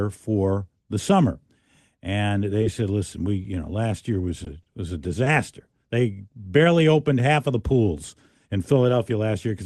for the summer. And they said, "Listen, we you know last year was a, was a disaster. They barely opened half of the pools in Philadelphia last year because